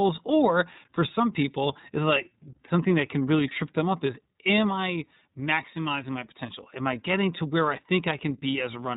or for some people, is like something that can really trip them up is am I maximizing my potential? Am I getting to where I think I can be as a runner?